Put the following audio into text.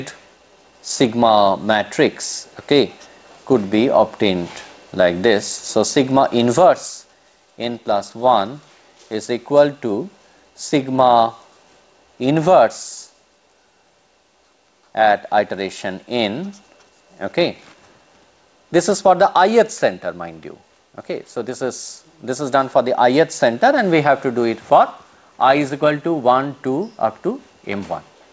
sigma matrix okay, could be obtained like this. So, sigma inverse n plus 1 is equal to sigma inverse at iteration n. Okay. This is for the ith center mind you. Okay. So, this is this is done for the ith center and we have to do it for i is equal to 1, 2 up to m 1